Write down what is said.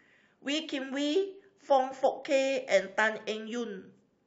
Wee Kim Wee Foong Fook Kay and Tan Eng Yoon